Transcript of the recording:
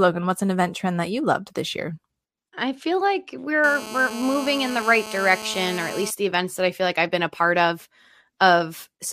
Logan? What's an event trend that you loved this year? I feel like we're we're moving in the right direction, or at least the events that I feel like I've been a part of of